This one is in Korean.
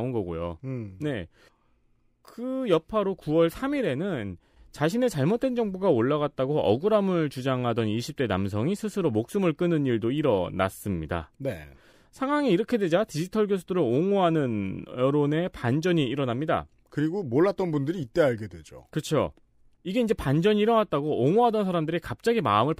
거고요. 음. 네. 그 여파로 9월 3일에는 자신의 잘못된 정보가 올라갔다고 억울함을 주장하던 20대 남성이 스스로 목숨을 끊은 일도 일어났습니다. 네. 상황이 이렇게 되자 디지털 교수들을 옹호하는 여론의 반전이 일어납니다. 그리고 몰랐던 분들이 이때 알게 되죠. 그렇죠. 이게 이제 반전이 일어났다고 옹호하던 사람들이 갑자기 마음을